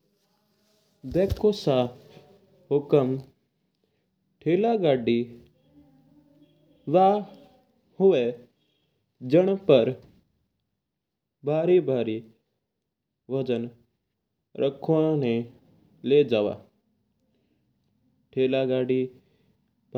देखो सा हुकम थला गाड़ी वा हुंवा जिंण पर भारी भारी वजन रखणी लैन जवा। थला घड़ी